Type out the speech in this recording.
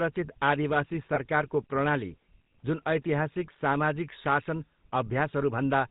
संरचित आदिवासी सरकारको प्रणाली जुन ऐतिहासिक सामाजिक शासन अभ्यासहरूभन्दा